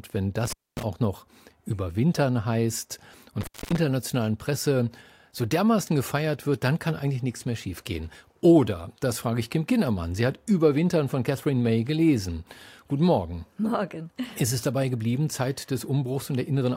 wenn das auch noch überwintern heißt und internationalen Presse so dermaßen gefeiert wird, dann kann eigentlich nichts mehr schiefgehen. Oder, das frage ich Kim Kindermann, sie hat Überwintern von Catherine May gelesen. Guten Morgen. Morgen. Ist es dabei geblieben, Zeit des Umbruchs und der inneren